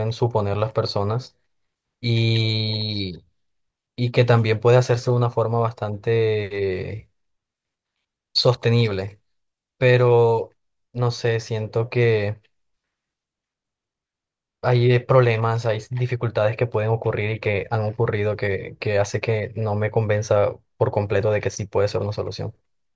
suponer las personas y, y que también puede hacerse de una forma bastante eh, sostenible, pero no sé, siento que hay eh, problemas, hay dificultades que pueden ocurrir y que han ocurrido que, que hace que no me convenza por completo de que sí puede ser una solución.